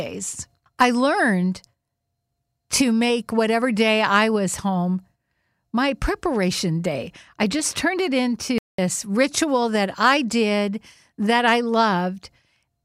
holidays. I learned to make whatever day I was home my preparation day. I just turned it into this ritual that I did that I loved